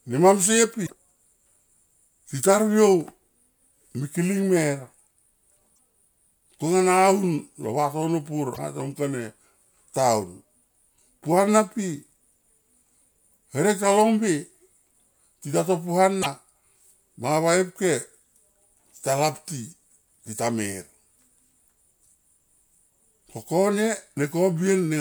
ne mamsie pi, tita vriou mikiling mer kona aun lo vatono pur anga ta mung kone town puana pi, herek ta long be tita, to puana manga va e pke, ta la ti tita mir. Ko kone ne kobren nenga,